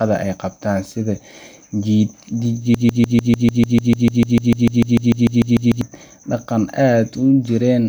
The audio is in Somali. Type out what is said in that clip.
ay qabtaan sida wax dhaqan aad u soo jireen